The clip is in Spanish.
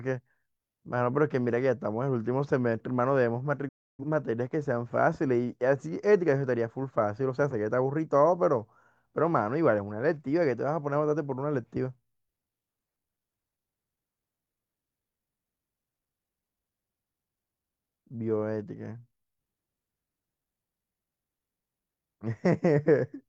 que Mano, pero es que mira que ya estamos en el último semestre, hermano, debemos matricular materias que sean fáciles y así ética eso estaría full fácil, o sea, sé que te aburrí y todo, pero, pero, mano, igual es una electiva, que te vas a poner a matarte por una electiva? Bioética.